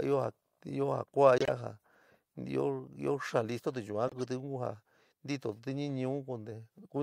ío ja kua listoti yuan kitiun jaa ntiotí ní niu konte